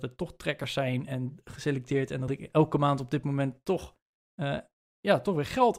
er toch trekkers zijn en geselecteerd. En dat ik elke maand op dit moment toch, eh, ja, toch weer geld